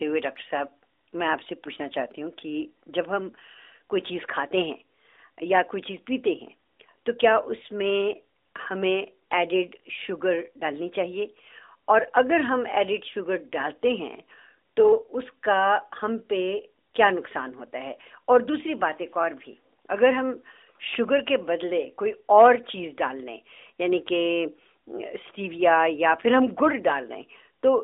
हुए डॉक्टर साहब मैं आपसे पूछना चाहती हूँ कि जब हम कोई चीज़ खाते हैं या कोई चीज़ पीते हैं तो क्या उसमें हमें एडेड शुगर डालनी चाहिए और अगर हम एडेड शुगर डालते हैं तो उसका हम पे क्या नुकसान होता है और दूसरी बात एक और भी अगर हम शुगर के बदले कोई और चीज़ डाल लें यानी कि स्टीविया या फिर हम गुड़ डाल लें तो